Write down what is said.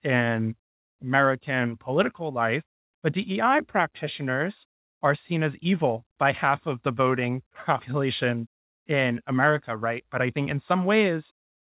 in American political life, but DEI practitioners are seen as evil by half of the voting population in America, right? But I think in some ways,